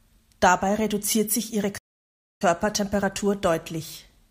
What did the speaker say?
Dabei reduziert sich ihre Körpertemperatur deutlich.